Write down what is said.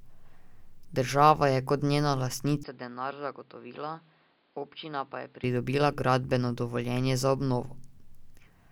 Država je kot njena lastnica denar zagotovila, občina pa je pridobila gradbeno dovoljenje za obnovo.